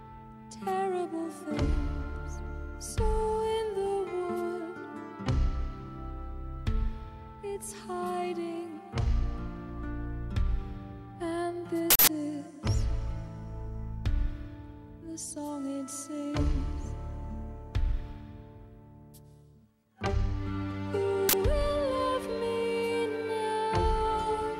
terrible things so in the wood it's hiding and this is the song it sings